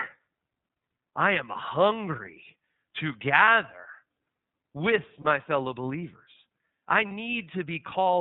I am hungry to gather with my fellow believers. I need to be called